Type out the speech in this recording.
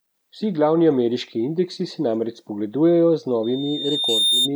Vsi glavni ameriški indeksi se namreč spogledujejo z novimi rekordnimi